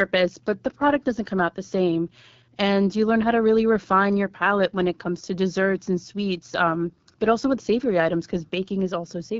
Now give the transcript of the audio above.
purpose, but the product doesn't come out the same and you learn how to really refine your palate when it comes to desserts and sweets. Um, but also with savory items because baking is also savory.